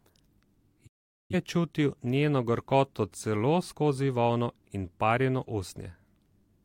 je čutil njeno gorkoto celo skozi volno in parjeno usnje.